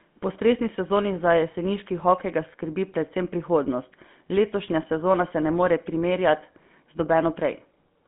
Po stresni sezoni za jeseniški hokej ga skrbi predvsem prihodnost: "Letošnja sezona se ne more primerjat z nobeno prej.